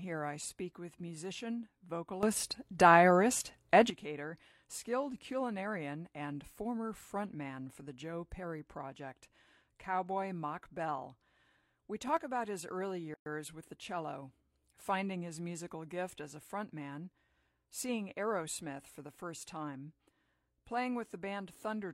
Here, I speak with musician, vocalist, diarist, educator, skilled culinarian, and former frontman for the Joe Perry Project, Cowboy Mach Bell. We talk about his early years with the cello, finding his musical gift as a frontman, seeing Aerosmith for the first time, playing with the band Thunder